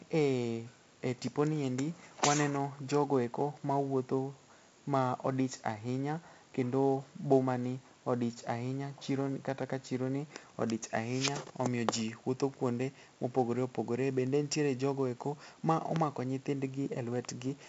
e tiponi endi waneno jogoeko mawuotho ma odich ahinya kendo bomani odich ahinya kata ka chironi odich ahinya omiyo ji wuotho kuonde mopogore opogore. Bende nitie jogo eko ma omako nyithindgi e lwetgi